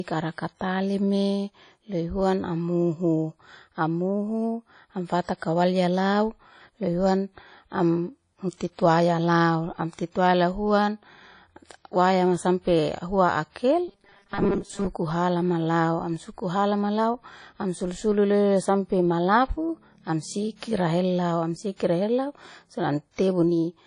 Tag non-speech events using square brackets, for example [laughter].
amlikarakataleme. Loihuan am muhu, am muhu am fatakawali lia lau, loi huan am utetuwaya. Am tetuaya lauhuan wayama sampe ahua akel am sukuhalamalaw. Am sukuhalamaw am sul sulu le sampe nalafu [noise] am siki rahelau. Am siki rahelau sunanteboni